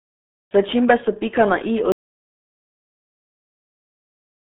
Začimbe so pika na i